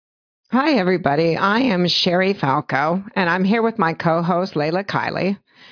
Hi, everybody. I am Sherry Falco, and I'm here with my co host, Layla Kiley.